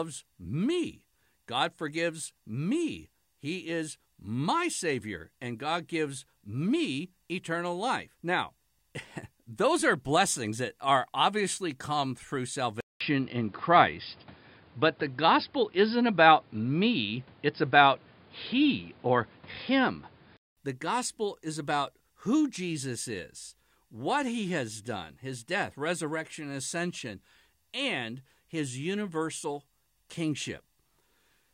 loves me. God forgives me. He is my Savior, and God gives me eternal life. Now, those are blessings that are obviously come through salvation in Christ, but the gospel isn't about me, it's about he or him. The gospel is about who Jesus is, what he has done, his death, resurrection, ascension, and his universal kingship.